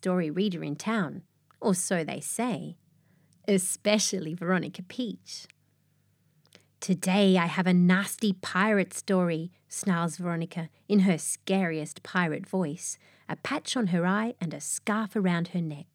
story reader in town, or so they say, especially Veronica Peach. Today I have a nasty pirate story, snarls Veronica in her scariest pirate voice, a patch on her eye and a scarf around her neck.